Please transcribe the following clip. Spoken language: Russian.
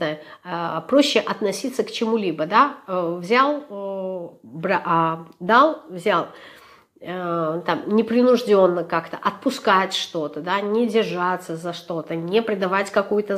знаю, а, проще относиться к чему-либо, да, э, взял, э, бра, дал, взял, э, там, непринужденно как-то отпускать что-то, да, не держаться за что-то, не придавать какую-то